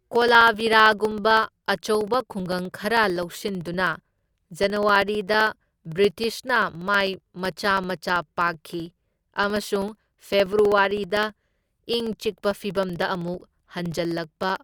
ꯀꯣꯂꯥꯕꯤꯔꯥꯒꯨꯝꯕ ꯑꯆꯧꯕ ꯈꯨꯡꯒꯪ ꯈꯔꯕ ꯂꯧꯁꯤꯟꯗꯨꯅ ꯖꯅꯋꯥꯔꯤꯗ ꯕ꯭ꯔꯤꯇꯤꯁꯅ ꯃꯥꯏ ꯃꯆꯥ ꯃꯆꯥ ꯄꯥꯛꯈꯤ, ꯑꯃꯁꯨꯡ ꯐꯦꯕ꯭ꯔꯨꯋꯥꯔꯤꯗ ꯏꯪ ꯆꯤꯛꯄ ꯐꯤꯚꯝꯗ ꯑꯃꯨꯛ ꯍꯟꯖꯜꯂꯛꯄ